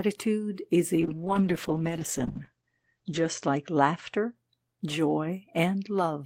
Gratitude is a wonderful medicine, just like laughter, joy, and love.